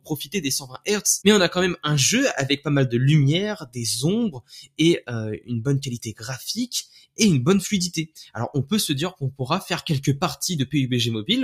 profiter des 120 Hz, mais on a quand même un jeu avec pas mal de lumière, des ombres et euh, une bonne qualité graphique et une bonne fluidité. Alors on peut se dire qu'on pourra faire quelques parties de PUBG mobile